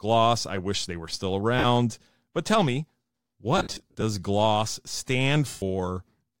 Gloss. I wish they were still around. But tell me, what does Gloss stand for?